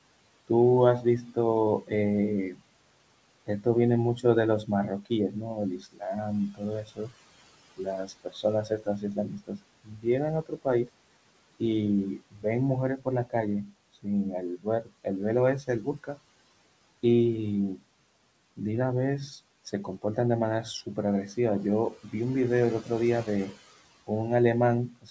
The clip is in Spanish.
tú has visto, eh, esto viene mucho de los marroquíes, ¿no? El Islam y todo eso. Las personas estas islamistas vienen a otro país y ven mujeres por la calle sin el, ver- el velo ese, el burka, y de una vez se comportan de manera súper agresiva. Yo vi un video el otro día de un alemán, o sea,